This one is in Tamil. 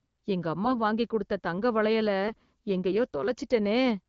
எங்கம்மா வாங்கி கொடுத்த தங்கம் வளையல எங்கேயோ தொலைச்சுட்டேனே